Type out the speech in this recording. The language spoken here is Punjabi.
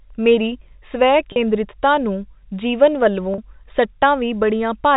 ਮੇਰੀ ਸਵੈ-ਕੇਂਦਰਿਤਤਾ ਨੂੰ ਜੀਵਨ ਵਲਵੋਂ ਸੱਟਾਂ ਵੀ ਬੜੀਆਂ